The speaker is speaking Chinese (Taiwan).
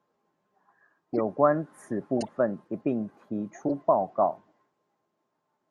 有關此部分一併提出報告